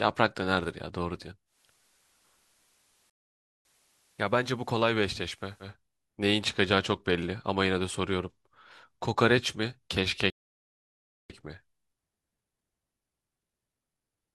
yaprak dönerdir ya doğru diyorsun. Ya bence bu kolay bir eşleşme. Neyin çıkacağı çok belli ama yine de soruyorum. Kokoreç mi? Keşkek mi?